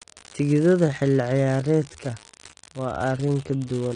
Tigidhada xilli ciyaareedka waa arrin ka duwan.